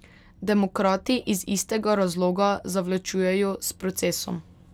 Demokrati iz istega razloga zavlačujejo s procesom.